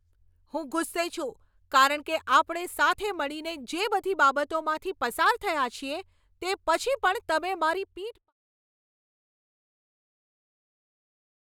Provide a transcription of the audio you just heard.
હું ગુસ્સે છું કારણ કે આપણે સાથે મળીને જે બધી બાબતોમાંથી પસાર થયા છીએ તે પછી પણ તમે મારી પીઠ પાછળ કંઈક એટલું દુઃખદાયક કહો છો.